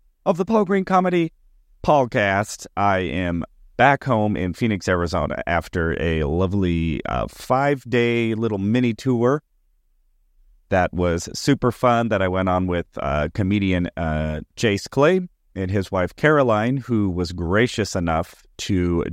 of the Paul Green Comedy Podcast. I am back home in Phoenix, Arizona after a lovely uh, five day little mini tour that was super fun that I went on with uh, comedian uh, Jace Clay and his wife Caroline, who was gracious enough to